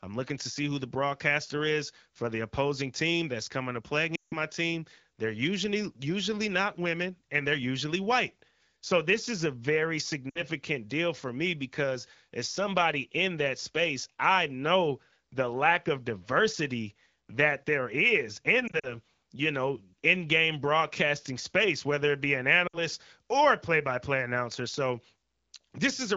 I'm looking to see who the broadcaster is for the opposing team that's coming to play against my team. They're usually usually not women and they're usually white. So this is a very significant deal for me because as somebody in that space, I know the lack of diversity that there is in the you know, in game broadcasting space, whether it be an analyst or a play by play announcer. So, this is a